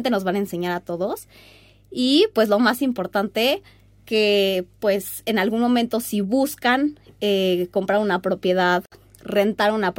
nos van a enseñar a todos. Y pues lo más importante, que pues en algún momento si buscan eh, comprar una propiedad, rentar una